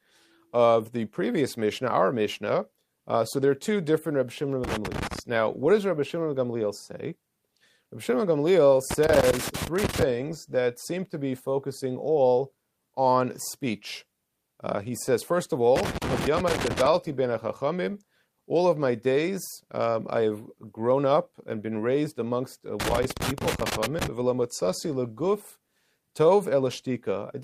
of the previous Mishnah, our Mishnah. Uh, so there are two different Rabbi Shimon Gamliels. Now, what does Rabbi Shimon Gamliel say? Rabbi Shimon Gamliel says three things that seem to be focusing all on speech. Uh, he says, first of all, gadalti ben all of my days um, I have grown up and been raised amongst uh, wise people, chachamim, tov elashtika. I